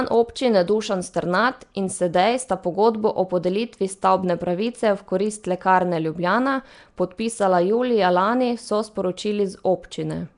občine Dušan Strnad in Sedej sta pogodbo o podelitvi stavbne pravice v korist Lekarne Ljubljana podpisala julija lani, so sporočili z občine.